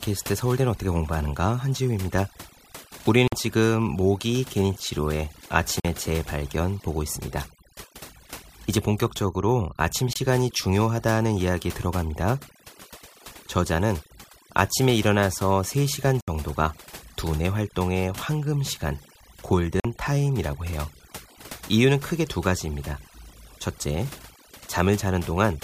팟캐스트 서울대는 어떻게 공부하는가 한지우입니다. 우리는 지금 모기 개니 치료의 아침에 재발견 보고 있습니다. 이제 본격적으로 아침 시간이 중요하다는 이야기 들어갑니다. 저자는 아침에 일어나서 3시간 정도가 두뇌 활동의 황금 시간, 골든 타임이라고 해요. 이유는 크게 두 가지입니다. 첫째, 잠을 자는 동안